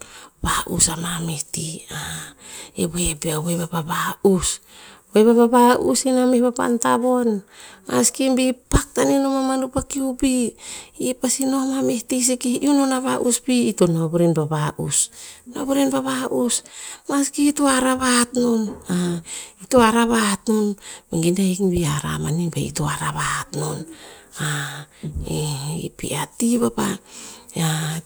va'us ama meh ti. e we peo, we vapa va'us, we vava'us ina meh papan tavon. Maski bi pak taneh noma manu pa kiu pi, i pasi noma, meh ti seke iuh non a va'us pi, ito noh vuren pa va'us. Noh vuren pa va'us, maski ito hara vahat non ito hara vahat non, vengen ahik bi hara mani ba ito hara vahat non. pi a ti vapa